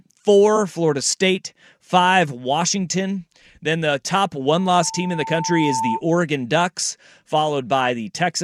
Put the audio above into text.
Four, Florida State. Five, Washington. Then the top one loss team in the country is the Oregon Ducks, followed by the Texas